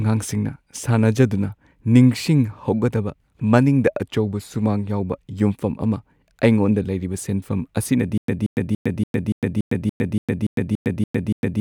ꯑꯉꯥꯡꯁꯤꯡꯅ ꯁꯥꯟꯅꯖꯗꯨꯅ ꯅꯤꯡꯁꯤꯡꯍꯧꯒꯗꯕ ꯃꯅꯤꯡꯗ ꯑꯆꯧꯕ ꯁꯨꯃꯥꯡ ꯌꯥꯎꯕ ꯌꯨꯝꯐꯝ ꯑꯃ ꯑꯩꯉꯣꯟꯗ ꯂꯩꯔꯤꯕ ꯁꯦꯟꯐꯝ ꯑꯁꯤꯅꯗꯤ